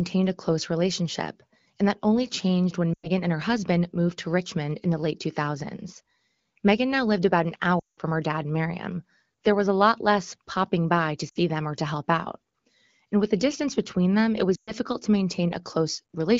maintained a close relationship and that only changed when Megan and her husband moved to Richmond in the late 2000s. Megan now lived about an hour from her dad, Meriam. There was a lot less popping by to see them or to help out. And with the distance between them, it was difficult to maintain a close